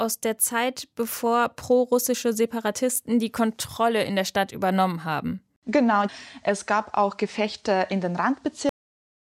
aus der Zeit, bevor prorussische Separatisten die Kontrolle in der Stadt übernommen haben. Genau. Es gab auch Gefechte in den Randbezirken, die